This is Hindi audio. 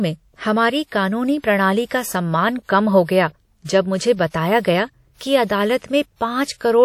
में हमारी कानूनी प्रणाली का सम्मान कम हो गया जब मुझे बताया गया कि अदालत में पाँच करोड़